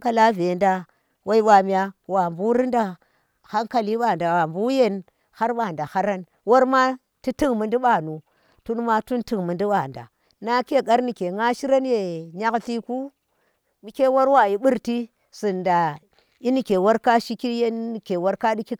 hankala venda. Woi wa myan wa burinda hankali banda wa bu yen har banda haran, worma tu tuk mudi banu tun ma tuu tik mudi banda. Nna ke ƙar ndike nya shi ran ye ngyhallirku, bu kewor wayi burti zunda kyi nike wor kashi yen nike wor kadiki